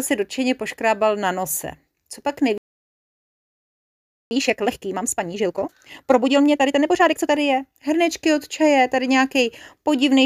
se dočeně poškrábal na nose. Co pak nevíš, jak lehký mám spaní, Žilko? Probudil mě tady ten nepořádek, co tady je. Hrnečky od čaje, tady nějaký podivný